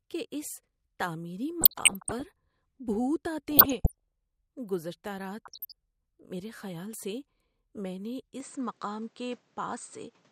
کہ اس تعمیری مقام پر بھوت آتے ہیں۔ گزشتہ رات میرے خیال سے میں نے اس مقام کے پاس سے